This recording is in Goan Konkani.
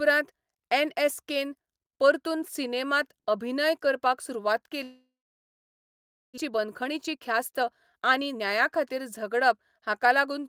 उपरांत एनएसकेन परतून सिनेमांत अभिनय करपाक सुरवात केली, ताची बंदखणीची ख्यास्त आनी न्याया खातीर झगडप हाका लागून